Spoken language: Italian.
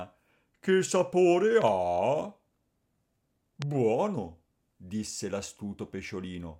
Che sapore ha? Buono, disse l'astuto pesciolino.